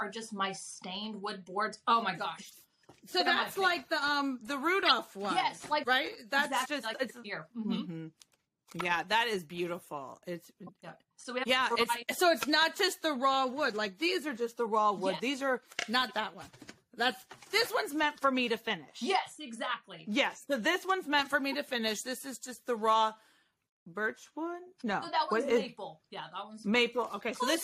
are just my stained wood boards. Oh my gosh. So that's like the um the Rudolph one. Yes, like right. That's exactly just like it's here. Mm-hmm. Mm-hmm. Yeah, that is beautiful. It's yeah. So we have. yeah, it's, so it's not just the raw wood. Like these are just the raw wood. Yes. These are not that one. That's this one's meant for me to finish. Yes, exactly. Yes, so this one's meant for me to finish. This is just the raw birch wood. No, that was maple. yeah, that one's maple. Okay, so this